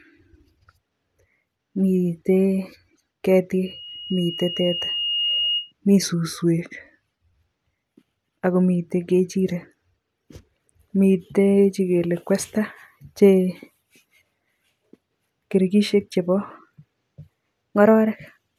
mitei ketik mitei teta mi suswek ako mitei kechirek mitei chekele kwesta che kirkishek chebo ngororek.